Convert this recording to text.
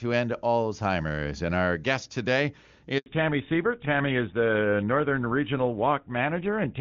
to End Alzheimer's. And our guest today is Tami Siebert. Tami is the Northern Regional Walk Manager. And